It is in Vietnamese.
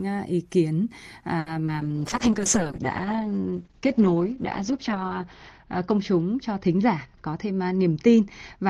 à, ý kiến à, mà phát thanh cơ sở đã kết nối, đã giúp cho à, công chúng, cho thính giả có thêm à, niềm tin và